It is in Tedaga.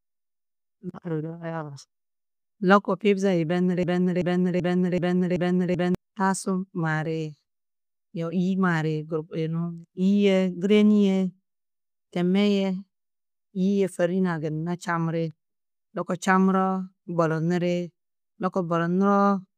Lôko pîpza yibenirĩ tasu maari, yoo yî maari yunu yî yê gîreni yê teme yê, yî yê fêrin-ã gunna čammiri, lôko čammuroo boloniri, lôko bolonuroo,